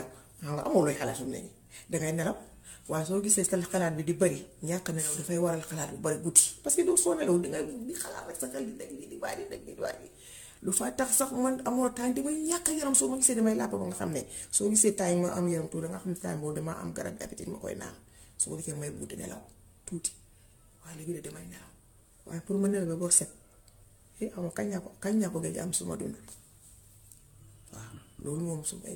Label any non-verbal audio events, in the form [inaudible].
xam nga amoo looy xalaat fim ne nii dangay nelaw. Waaye boo gisee seen xalaat bi di bare, ñàkk a nelaw dafay waral xalaat bu bare guddi paska soo nelaw dangay di xalaat rekk sa xel di daj lii di baaje di baaje. Lolu dafaay tax sax man amoo time. Damaay ñàkk yaram soo ma gisee damay làqatu nga xam ne. Soo gisee temps yii ma am yaram tuuti dangaa xam ne time boobu damaa am garabui appétit ma koy naan. Soo gisee may bugg di nelaw tuuti waaye léegi-lee damay nelaw. Waaye pour ma nelaw ba bët set [unintelligible] xaw ma kañ laa ko kañ laa ko gëj a am suma dundu gi. Waaw loolu moom suma